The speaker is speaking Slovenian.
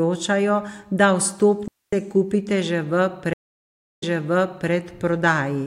priporočajo, da vstopnice kupite že v predprodaji.